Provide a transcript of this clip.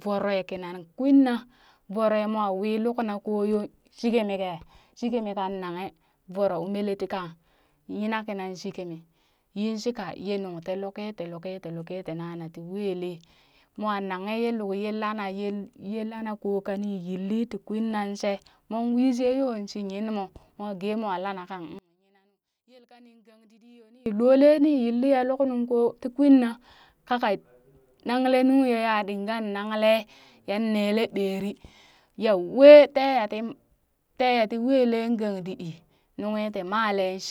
voroe kina kwinna, voro moo wii lukna koo yo, shi kimi kee shikimii kan nanghe, voro ummalee tii kang yina kenan shikimi yin shiika yee nuŋ ti luki ti luki ti luki, ti nana ti weelee mwa nanghe ye luk ye lana, yee lana koo kanii yilli ti kwinna shee mon wi sheen yoo shii nyinmoo, mwa gee mwa lana kang ung nyina yel ka nin gang diɗi yoo, nii loolee li yilli ya luk nunkoo tii kwin na kaka nangle nung ya, ya ɗigan nanlee yan neelee ɓeri ya wee tee yaa ti tee ya tii weelee gang diɗi nunghi tii malee